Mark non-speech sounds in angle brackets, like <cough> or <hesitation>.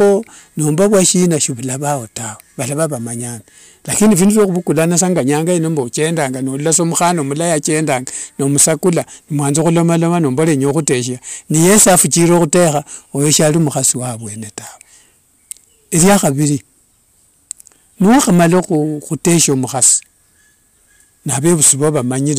<hesitation> nomba vwashina shivwalavao tawe valava vamanyane lakini phindu fya khuvukulanasa mbu enyangaino mbochendanga nolola mukhana mlai achendanga nomusukuna n mwanza khulomaloma nomuvorera mbu nyaukhuteshia, nuyesi afuthira okhutekha, oyo shali mukhasi wa vwene taa eliakhaviri niwakhala <hesitation> niwakhamala khuteshia mukhasi <noise> navevusi vo vamanyire